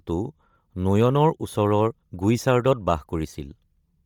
নোয়নৰ ওচৰৰ গুইচাৰ্ডত বাস কৰিছিল।